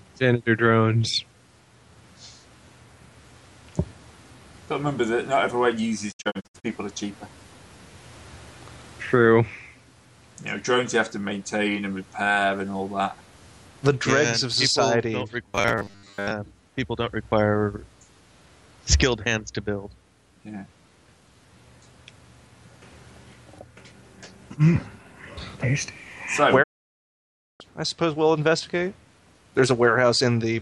Janitor drones. But remember that not everyone uses drones because people are cheaper. True. You know, drones you have to maintain and repair and all that. The dregs yeah, of society don't require uh, people don't require skilled hands to build. Yeah. Mm. Tasty. So I suppose we'll investigate. There's a warehouse in the